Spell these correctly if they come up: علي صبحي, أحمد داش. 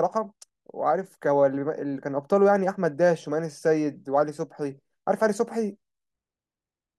الصراحة وعارف ك- هو اللي اللي كان أبطاله يعني أحمد داش ومان السيد وعلي صبحي عارف علي صبحي